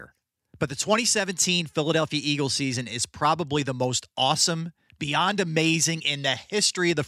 here, but the 2017 Philadelphia Eagles season is probably the most awesome beyond amazing in the history of the